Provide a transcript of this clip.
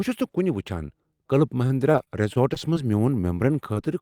چُھس نہٕ کُنہِ وچھان کلب مہندرا ریزورٹس منٛز میون ممبرن خٲطرٕ